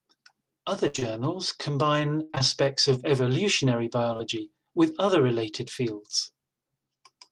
Other journals combine aspects of evolutionary biology with other related fields.